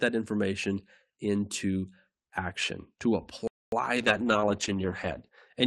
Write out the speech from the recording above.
that information into action, to apply that knowledge in your head. And